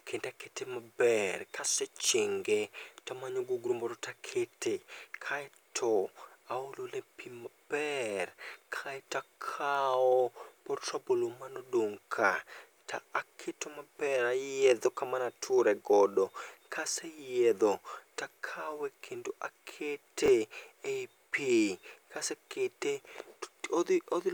kend akete maber kasechinge, tamanyo gugru moro takete, kaeto aolone pii maper, kaetakaw pot rabolo manodong' ka ta aketo maber ayiedho kama nature godo. Kaseyiedho takawe kendo akete ei pii, kasekete to odhi odhi